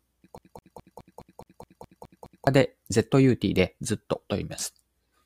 こらで ZUT でずっとと言います。